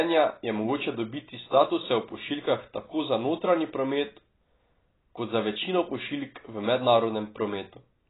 je mogoče dobiti statuse o pošiljkah tako za notranji promet kot za večino pošiljk v mednarodnem prometu.